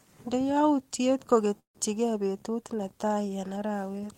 Inde yautyet koketyike betut netaii eng arawet.